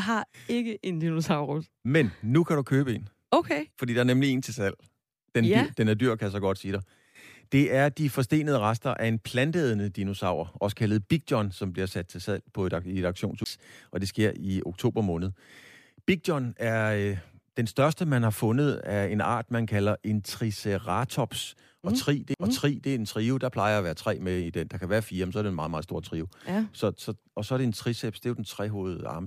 har ikke en dinosaurus. Men nu kan du købe en. Okay. Fordi der er nemlig en til salg. Den, ja. den er dyr, kan jeg så godt sige dig. Det er de forstenede rester af en planteædende dinosaur, også kaldet Big John, som bliver sat til salg på et, et aktionshus og det sker i oktober måned. Big John er øh, den største, man har fundet, er en art, man kalder en triceratops. Og mm. tri, det er en trio, der plejer at være tre med i den. Der kan være fire, men så er det en meget, meget stor trio. Ja. Så, så, og så er det en triceps, det er jo den trehovede